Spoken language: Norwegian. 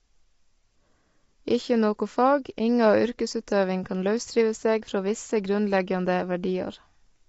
Ikkje noko fag, inga yrkesutøving, kan lausrive seg frå visse grunnleggjande verdiar.